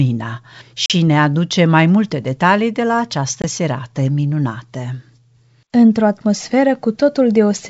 Lumina și ne aduce mai multe detalii de la această serată minunată. Într-o atmosferă cu totul